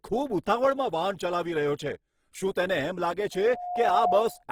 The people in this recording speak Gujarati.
ખૂબ ઉતાવળમાં વાહન ચલાવી રહ્યો છે. શું તેને એમ લાગે છે કે આ બસ